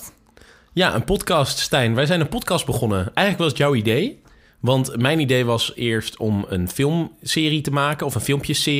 Ja, een podcast, Stijn. Wij zijn een podcast begonnen. Eigenlijk was het jouw idee. Want mijn idee was eerst om een filmserie te maken of een filmpjeserie.